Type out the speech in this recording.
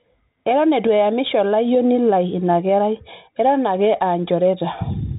eton itu eyamisho olayuni lai inakerai eton ake aanjoreta